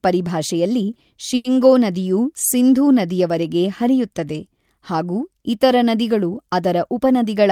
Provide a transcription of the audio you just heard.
ಪರಿಭಾಷೆಯಲ್ಲಿ, ಶಿಂಗೋ ನದಿಯು ಸಿಂಧೂ ನದಿಯವರೆಗೆ ಹರಿಯುತ್ತದೆ ಹಾಗು ಇತರ ನದಿಗಳು ಅದರ ಉಪನದಿಗಳಾಗಿವೆ.